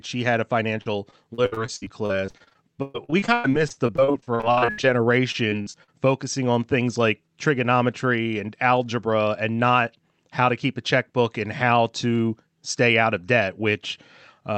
She had a financial literacy class, but we kind of missed the boat for a lot of generations focusing on things like trigonometry and algebra and not how to keep a checkbook and how to stay out of debt, which